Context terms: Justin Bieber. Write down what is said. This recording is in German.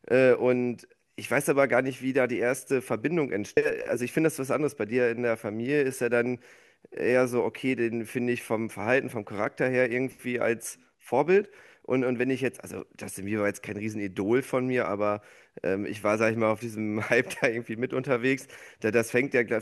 Äh, und ich weiß aber gar nicht, wie da die erste Verbindung entsteht. dir, also ich finde das was anderes. Bei dir in der Familie ist er dann eher so, okay, den finde ich vom Verhalten, vom Charakter her irgendwie als Vorbild. Und, und wenn ich jetzt, also Justin Bieber war jetzt kein Riesenidol von mir, aber ähm, ich war, sag ich mal, auf diesem Hype da irgendwie mit unterwegs. Da, das fängt ja, glaub-